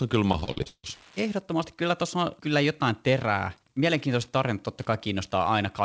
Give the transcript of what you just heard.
on kyllä mahdollisuus. Ehdottomasti kyllä tuossa on kyllä jotain terää. Mielenkiintoiset tarinat totta kai kiinnostaa aina